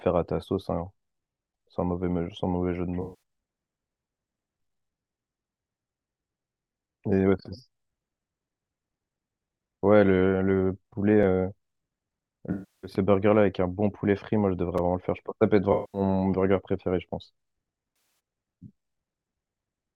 faire à ta sauce. hein. sans mauvais, me- sans mauvais jeu de mots. Et ouais, c'est- ouais, le, le poulet, euh, ce burger-là avec un bon poulet frit, moi je devrais vraiment le faire. Je pense. Ça peut être vraiment mon burger préféré, je pense.